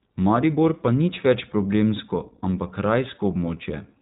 Maribor pa nič več problemsko, ampak rajsko območje.